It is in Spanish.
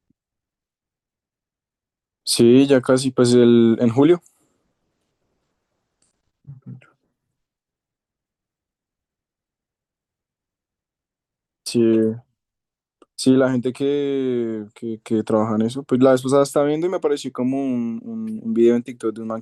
sí, ya casi, pues el, en julio. Sí, sí, la gente que, que, que trabaja en eso, pues la vez pasada estaba viendo y me apareció como un, un, un video en TikTok de un man